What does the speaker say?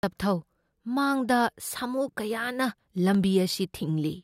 ꯇꯞꯊꯧ꯫ ꯃꯥꯡꯗ ꯁꯥꯃꯨ ꯀꯌꯥꯅ ꯂꯝꯕꯤ ꯑꯁꯤ ꯊꯤꯡꯂꯤ꯫